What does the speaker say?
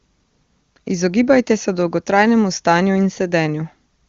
Izogibajte se dolgotrajnemu stanju in sedenju.